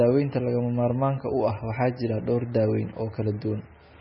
daawaynta lagama maarmaanka u ah, waxaa jira dhowr daawayn oo kala duwan